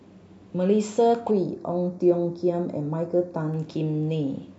Melissa Kwee Ong Tiong Khiam and Michael Tan Kim Nei